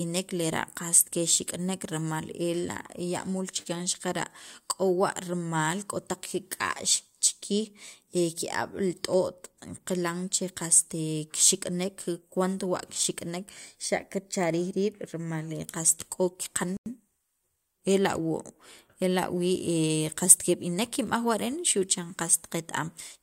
keb'inek, lera' qast kexik'nek rimal ela' ya'muul chikyan xaqara' k'o wa rimal k'o taq kik'a'x chikiij e ki'ab' li t'ot' qast kixik'inek kikawant wa' kexik'nek xa' kirch'arij riib' rimal qast k'o kiqan ela' wo ela' wii' qast keb'inek kinb'aj wa re'en, xu' chan qast qet- am